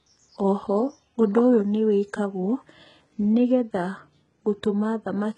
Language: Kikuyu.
Oho ũndũ ũyũ nĩ wĩkagwo nĩgetha gũtũma thamaki